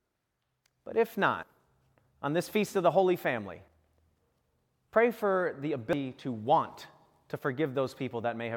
But if not, on this feast of the Holy Family, pray for the ability to want to forgive those people that may have